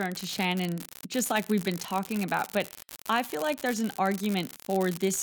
thrown to Shannon, just like we've been talking about. But I feel like there's an argument for this